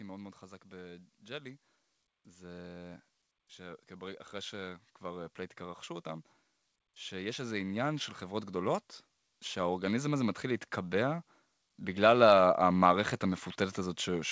מאוד מאוד חזק בג'לי זה שאחרי שכבר אה, פלייטיקה רכשו אותם שיש איזה עניין של חברות גדולות שהאורגניזם הזה מתחיל להתקבע בגלל המערכת המפותלת הזאת ש...